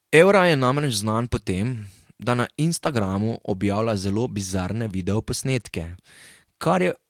Evra je namreč znan po tem, da na Instagramu objavlja zelo bizarne videoposnetke, kar je